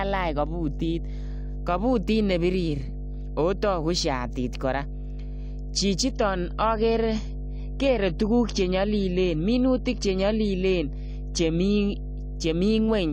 nikalach kabutit kabutit nebirir akotagu shatit koraa chichiton agere tuguk chenyalilen ak minutik chenyalilen chemi ngweny